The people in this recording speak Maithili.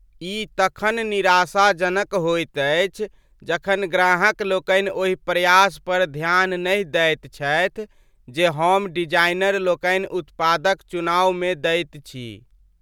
ई तखन निराशाजनक होइत अछि जखन ग्राहकलोकनि ओहि प्रयास पर ध्यान नहि दैत छथि जे हम डिजाइनरलोकनि उत्पादक चुनावमे दैत छी।